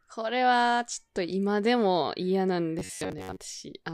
これは、ちょっと今でも嫌なんですよね、私。あ